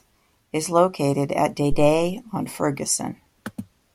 is located at Deidei on Fergusson.